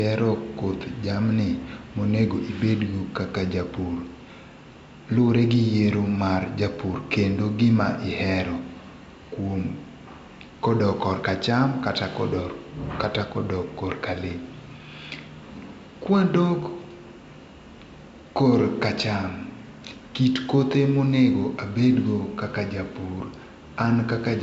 yiero koth jamni monego ibedgo kaka japur, luore gi yiero mar japur kendo gima ihero kuom kodok kor ka cham kata kodok kata kodok kor ka le. Kwa dok kor ka cham kit kothe monego abedgo kaka japur an kaka